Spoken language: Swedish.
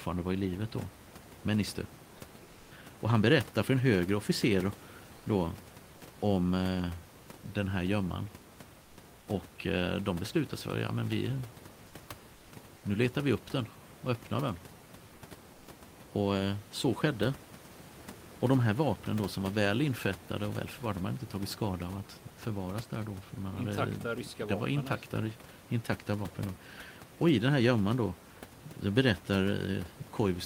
fortfarande var i livet då, Mennister. Och han berättar för en högre officer då om eh, den här gömman. Och eh, de beslutar sig för, ja men vi, nu letar vi upp den och öppnar den. Och eh, så skedde. Och de här vapnen då som var väl infettade och väl förvarade, de hade inte tagit skada av att förvaras där då. För man hade, intakta ryska vapen? Det var intakta, alltså. intakta vapen. Då. Och i den här gömman då, så berättar eh, Koivisto